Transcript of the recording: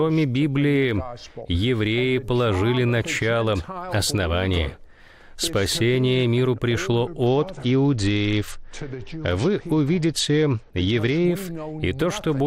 кроме Библии. Евреи положили начало, основание. Спасение миру пришло от иудеев. Вы увидите евреев и то, что